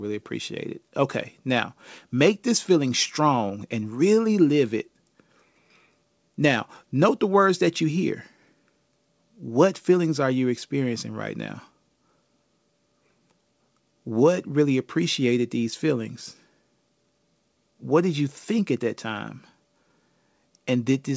really appreciated. Okay, now make this feeling strong and really live it. Now, note the words that you hear. What feelings are you experiencing right now? What really appreciated these feelings? What did you think at that time? And did this